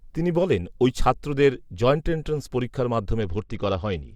তিনি বলেন, ওই ছাত্রদের জয়েন্ট এন্ট্রান্স পরীক্ষার মাধ্যমে ভর্তি করা হয়নি